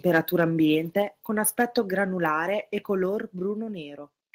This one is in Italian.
temperatura ambiente con aspetto granulare e color bruno-nero.